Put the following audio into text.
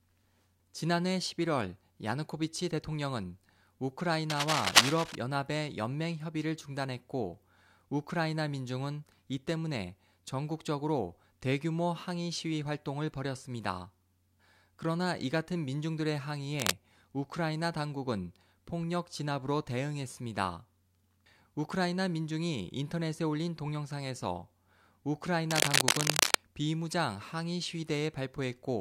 지난해 11월 야누코비치 대통령은 우크라이나와 유럽연합의 연맹 협의를 중단했고 우크라이나 민중은 이 때문에 전국적으로 대규모 항의 시위 활동을 벌였습니다. 그러나 이 같은 민중들의 항의에 우크라이나 당국은 폭력 진압으로 대응했습니다. 우크라이나 민중이 인터넷에 올린 동영상에서 우크라이나 당국은 비무장 항의 시위대에 발표했고